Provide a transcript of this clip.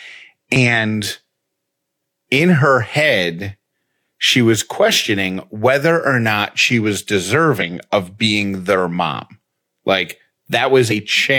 And in her head, she was questioning whether or not she was deserving of being their mom. Like that was a